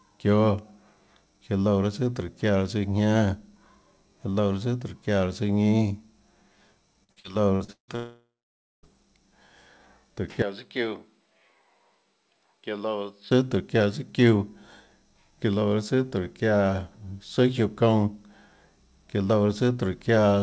çióâ, iã loúã raâ tsùà tóhå çiáã raâ tsùâ jñánâ, iã loúã raâ tsùà tóhå çiáã raâ tsùâ ñínâ, iã loúã raâ tsùà tóhå tóhå çiáãtsùâ çiúã, iã loúã raâ tsùà tóhåçiáãtsùâ çiúã, iã loúã raâ tsùà tóhåçiáãtsùâ çiúã çounã. iã loúã raâ tsùà tóhåçiáã